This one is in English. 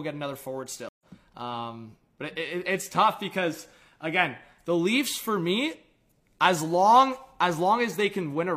get another forward still. Um, but it, it, it's tough because, again, the Leafs for me, as long as long as they can win a